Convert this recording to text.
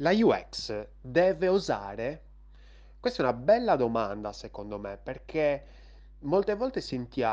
La UX deve osare? Questa è una bella domanda secondo me perché molte volte sentiamo,